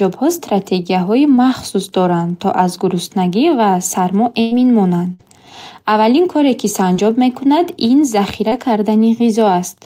стратегияҳои махсус доранд, то аз гуруснагӣ ва сармо эмин монанд. Аввалин коре, ки санҷоб мекунад ин захира кардани ғизо аст.